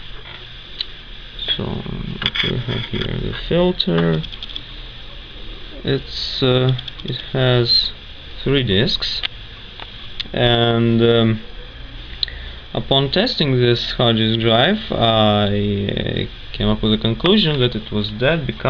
So we have here the filter, it's uh, it has three disks and um, upon testing this hard disk drive I uh, came up with the conclusion that it was dead because